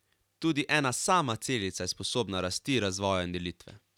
Tudi ena sama celica je sposobna rasti, razvoja in delitve.